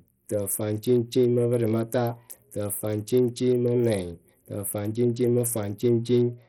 tǝfaŋceŋceŋmɨpɨrɩmata, tǝfaŋceŋceŋmɨnɛŋ, tǝfaŋceŋceŋmɨfaŋceŋceŋ.